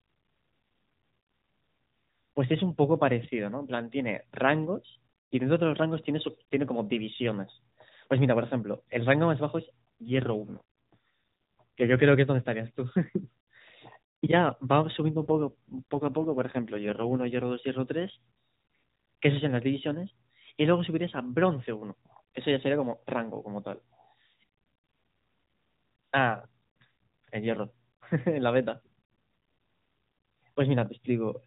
Pues es un poco parecido, ¿no? En plan, tiene rangos y dentro de los rangos tiene, sub- tiene como divisiones. Pues mira, por ejemplo, el rango más bajo es Hierro uno, que yo creo que es donde estarías tú. Y ya va subiendo un poco, poco a poco, por ejemplo, Hierro uno, Hierro 2, Hierro tres. que eso es en las divisiones, y luego subirías a bronce uno que eso ya sería como rango como tal. Ah, el hierro, en la beta. Pues mira, te explico.